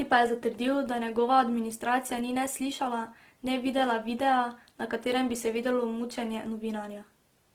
pa je zatrdil, da njegova administracija ni ne slišala, ne videla videa, na katerem bi se videlo mučenje novinarja.